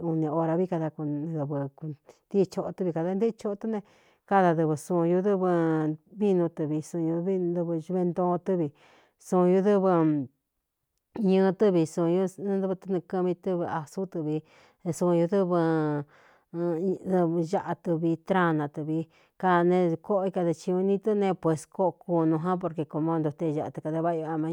uni ora vi kada dɨvɨ tii choꞌo tɨ vi kādā intɨꞌɨ choꞌo tɨ́ ne kada dɨvɨ suun ñū dɨvɨ vinú tɨ vi suun ñūdvi dɨv ve ntoo tɨ́ vi suun ñū dɨvɨ ñɨɨ tɨ́vi suun ñnɨɨvɨ tɨ́nɨ̄ kɨmi tɨ́vi asú tɨ vi suunñū dɨvɨ ñaꞌa tɨvi trana tɨvi kada né kóꞌo i kadɨ ci ūni tɨ́ ne pues kóꞌo kunu ján porke komá o ntute é ñaꞌa tɨkade váꞌa io a